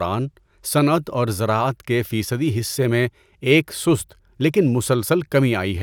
دوران صنعت اور زراعت کے فیصدی حصے میں ایک سست لیکن مسلسل کمی آئی